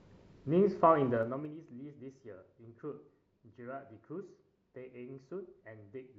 names found in the nominees' list this year include Gerald De Cruz Tay Eng Soon and Dick